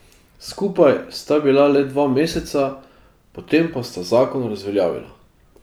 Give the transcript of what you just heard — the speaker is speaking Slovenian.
Skupaj sta bila le dva meseca, potem pa sta zakon razveljavila.